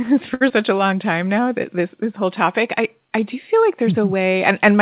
this for such a long time now, that this this whole topic, I I do feel like there's a mm-hmm. way and, and